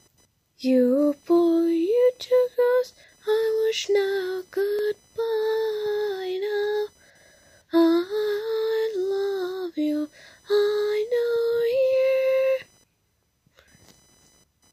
You boy, you two girls, I wish now goodbye now. I love you, I know.